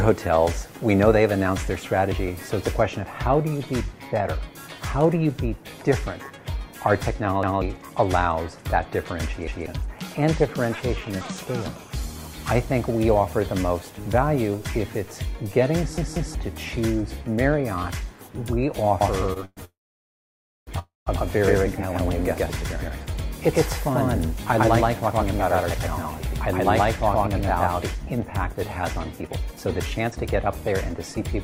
hotels, we know they've announced their strategy, so it's a question of how do you be better? How do you be different? Our technology allows that differentiation, and differentiation at scale. I think we offer the most value if it's getting someone to choose Marriott. We offer a very compelling new guest experience. It's fun. I like talking about our technology. I like talking about the impact it has on people. So the chance to get up there and to see people